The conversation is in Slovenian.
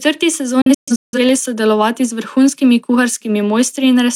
četrti sezoni smo začeli sodelovati z vrhunskimi kuharskimi mojstri in